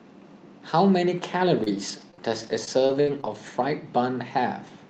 how many calories does a serving of Fried Bun have